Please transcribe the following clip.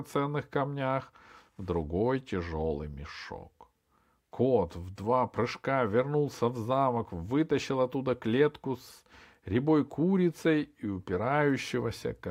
драгоценных камнях, в другой — тяжелый мешок. Кот в два прыжка вернулся в замок, вытащил оттуда клетку с рябой курицей и упирающегося